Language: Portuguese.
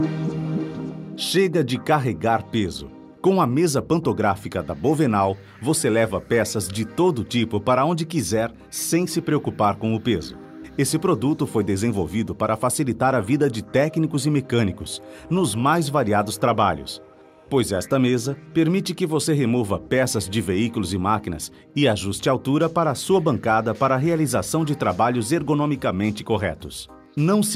Chega de carregar peso. Com a mesa pantográfica da Bovenal, você leva peças de todo tipo para onde quiser sem se preocupar com o peso. Esse produto foi desenvolvido para facilitar a vida de técnicos e mecânicos nos mais variados trabalhos, pois esta mesa permite que você remova peças de veículos e máquinas e ajuste a altura para a sua bancada para a realização de trabalhos ergonomicamente corretos. Não se